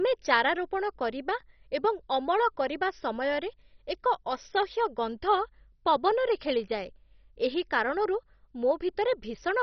ଆମେ ଚାରା ରୋପଣ କରିବା ଏବଂ ଅମଳ କରିବା ସମୟରେ ଏକ ଅସହ୍ୟ ଗନ୍ଧ ପବନରେ ଖେଳିଯାଏ, ଏହି କାରଣରୁ ମୋ ଭିତରେ ଭୀଷଣ